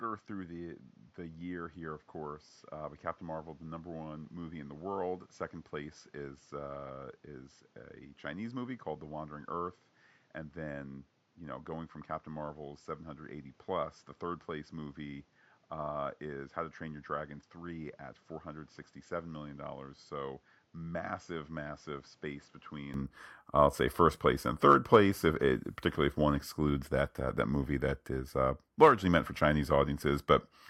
through the the year here, of course. Uh, but Captain Marvel, the number one movie in the world, second place is uh, is a Chinese movie called The Wandering Earth, and then you know, going from Captain Marvel's 780 plus, the third place movie uh, is How to Train Your Dragon 3 at $467 million. So massive, massive space between, uh, I'll say, first place and third place, if it, particularly if one excludes that, uh, that movie that is uh, largely meant for Chinese audiences. But